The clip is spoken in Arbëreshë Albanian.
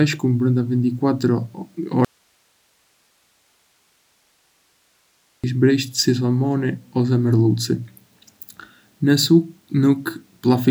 peshkun brënda njëzet e katër i brishtë si salmoni ose merluci. Nëse nuk